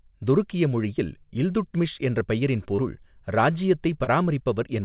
துருக்கிய மொழியில் 'இல்துட்மிஷ்' என்ற பெயரின் பொருள் 'ராஜ்ஜியத்தைப் பராமரிப்பவர்'